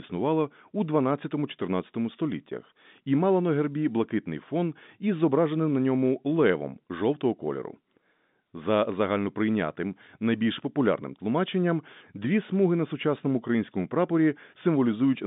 існувало у 12-14 століттях, і мало на гербі блакитний фон із зображеним на ньому левом жовтого кольору. За загальноприйнятим, найбільш популярним тлумаченням, дві смуги на сучасному українському прапорі символізують